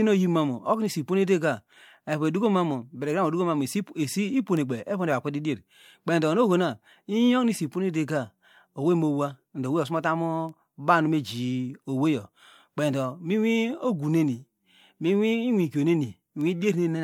numan okunu isi puene taka eru edinkoma bedigrom odukomani isi puene kpey evondoyi evakkwete idier kpeido onuohona in okunu isi pueneteka owey mowa ndo owey osmu otamu banu meji oweyo kpey ndo minwi oguneni minwi nwikioneni nwidierna